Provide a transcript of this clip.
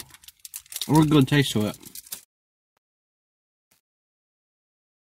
we're good taste to it. I had to say,